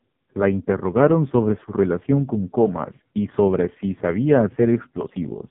La interrogaron sobre su relación con Comas y sobre si sabía hacer explosivos.